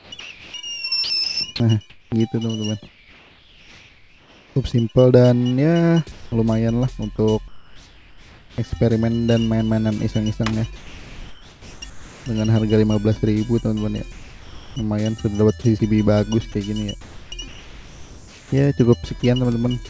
nah gitu teman-teman cukup simple dan ya lumayan lah untuk eksperimen dan main-mainan iseng-iseng ya dengan harga 15.000 teman-teman ya lumayan sudah dapat CCB bagus kayak gini ya ya cukup sekian teman-teman